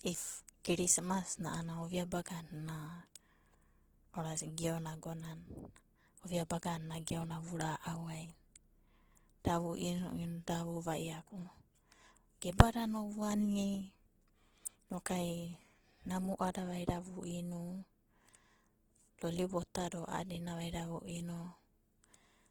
kirismasina ovia bagana ena orasa geona agonana. Ovia bagana ena geona vu ra'au aina. Da vu inuinu, da vu vaiaku, gebada no vuani inokai namu'ada vaida vu inu loli wotada o a'adina vaida vu'inu